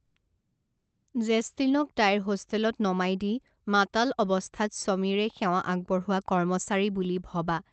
জেছলীনক তাইৰ হোষ্টেলত নমাই দি মাতাল অৱস্থাত সমীৰে সেৱা আগবঢ়োৱা কৰ্মচাৰী বুলি ভবা